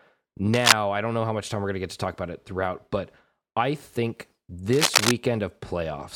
now. I don't know how much time we're going to get to talk about it throughout, but I think this weekend of playoffs